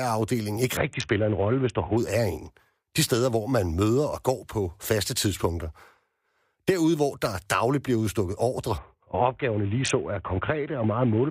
HR-afdelingen ikke rigtig spiller en rolle, hvis der overhovedet er en. De steder, hvor man møder og går på faste tidspunkter. Derude, hvor der dagligt bliver udstukket ordre, og opgaverne lige så er konkrete og meget